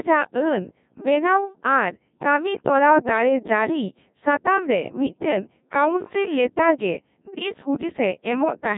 ᱟᱡᱟᱜ ᱟᱹᱱ ᱵᱮᱱᱟᱣ ᱟᱨ ᱠᱟᱹᱢᱤ ᱛᱚᱨᱟᱣ ᱫᱟᱲᱮ ᱡᱟᱹᱨᱤᱭ ᱥᱟᱛᱟᱢ ᱨᱮ ᱢᱤᱫᱴᱟᱝ ᱠᱟᱣᱩᱱᱥᱤᱞ ᱞᱮᱛᱟᱲ ᱜᱮ ᱫᱤᱥᱦᱩᱫᱤᱥᱼᱮ ᱮᱢᱚᱜ